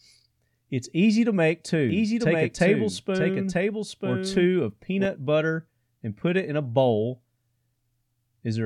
It's easy to make too. Take a tablespoon or two of peanut butter and put it in a bowl. Is there